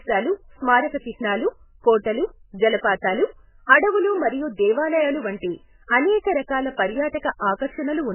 ప్రదేశాలు, స్మారక చిహ్నాలు, కోటలు, జలపాతాలు, అడవులు మరియు దేవాలయాలు వంటి అనేక రకాల పర్యాటక ఆకర్షణలు